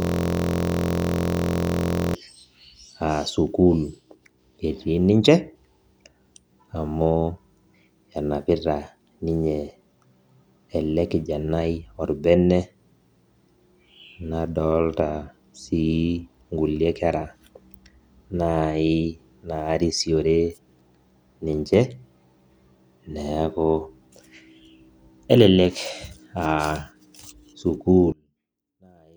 aa sukul etii ninche amu enapita ninche elekijanai orbene nadolta nkulie kera nai narisiore ninche neaku kelek aa sukul nai